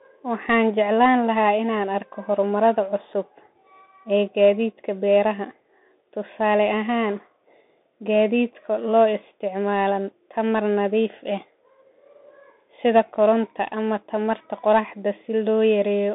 Waxan jeclani lahay in an arko hormaradha cusub ee gadidka beeraha tusale ahan gadidka lo isticmalo tamar nadhif eh sitha koronta ama tamarta quraxda si loyareyo